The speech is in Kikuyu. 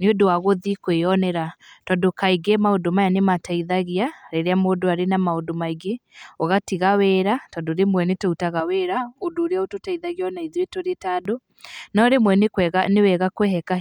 nĩ ũndũ wa gíĩthiĩ kwĩyonera, tondũ kaingĩ maũndũ maya nĩ mateithagia rĩrĩa mũndũ arĩ na maũndũ maingĩ ũgatiga wĩra tondũ rĩmwe nĩtũrutaga wĩra ũndũ ũrĩa ũtũteithagia ona ithũĩ tũrĩ ta andũ, no rĩmwe nĩwega kwihe